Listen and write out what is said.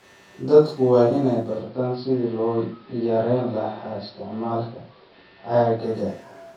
Dadku waa inay bartaan sidii loo yareyn lahaa isticmaalka caagagga.